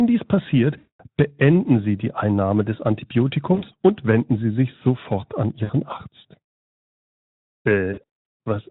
dies passiert, beenden Sie die Einnahme des Antibiotikums und wenden Sie sich sofort an Ihren Arzt. Äh, was